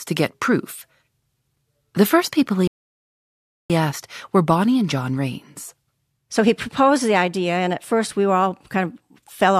to get proof. The first people he asked were Bonnie and John Raines. So he proposed the idea, and at first we were all kind of fell